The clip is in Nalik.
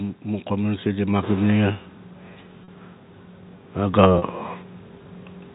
mu komuniti di makim nia ma ga